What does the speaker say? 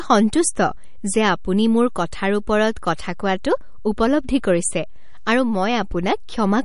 সন্তুষ্ট যে আপুনি মোৰ কথাৰ ওপৰত কথা কোৱাটো উপলব্ধি কৰিছে আৰু মই আপোনাক ক্ষমা